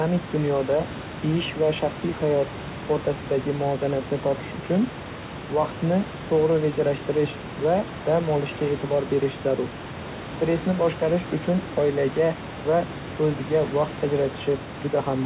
dinamik dunyoda ish va shaxsiy hayot o‘rtasidagi muvozanatni topish uchun vaqtni to‘g‘ri rejalashtirish va dam olishga e'tibor berish zarur. Stressni boshqarish uchun oilaga va o‘ziga vaqt ajratishi juda ham